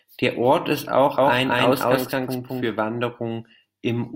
Der Ort ist auch ein Ausgangspunkt für Wanderungen im